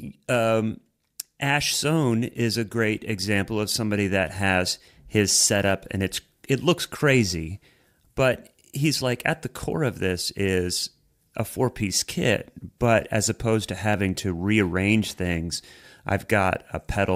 Um, Ash Soan is a great example of somebody that has his setup and it's it looks crazy, but he's like at the core of this is a four piece kit, but as opposed to having to rearrange things, I've got a pedal